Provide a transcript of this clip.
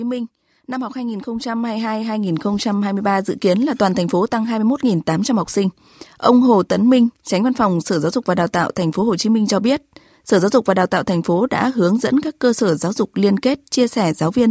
Minh, năm học 2022-2023 dự kiến là toàn thành phố tăng 21.800 học sinh. Ông Hồ Tấn Minh, Tránh Văn phòng Sở Giáo dục và Đào tạo thành phố Hồ Chí Minh cho biết, Sở Giáo dục và Đào tạo thành phố đã hướng dẫn các cơ sở giáo dục liên kết chia sẻ giáo viên